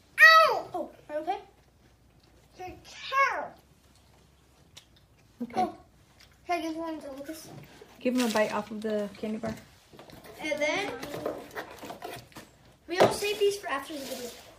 Okay. Oh. Hey, give one to Lucas. Give him a bite off of the candy bar. And then we'll save these for after the video.